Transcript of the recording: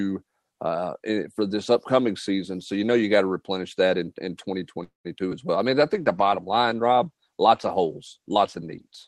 uh, for this upcoming season. So, you know, you got to replenish that in, in 2022 as well. I mean, I think the bottom line, Rob, lots of holes, lots of needs.